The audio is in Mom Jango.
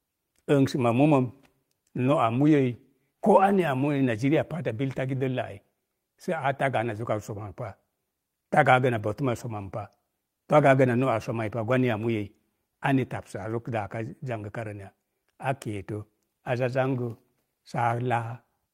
Əmsəma muməm, no'a moyəi, koo anya a munən na ziriya pata bil tagi dəllə ai sə aa tagaa ba zoka so̱nan oam tagaa gə na bo̱tuma so̱man pa, tagaa gə na no a somai pa gwan a muyoi, anni tapsaa zok laaka zangəka rəb ya? A keefə, aza zangə, sa a lee